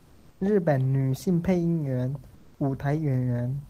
，日本女性配音员、舞台演员。